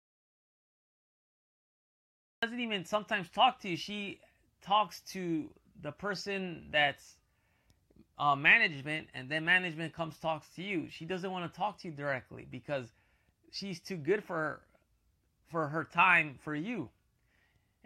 doesn't even sometimes talk to you. She talks to the person that's uh, management, and then management comes talks to you. She doesn't want to talk to you directly because she's too good for her, for her time for you.